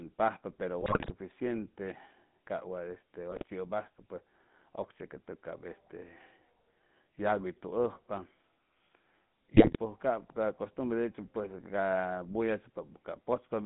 pajpa pero wat suficiente cap wa este wa chiʉ bastu pues ʉctzecʉtʉg cap este yagwituʉjpa y pʉj cap ca costumbre de hechu ca bulla tzʉcpapʉ cap pʉchpa